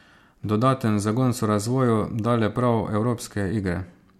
Dodaten zagon so razvoju dale prav evropske igre.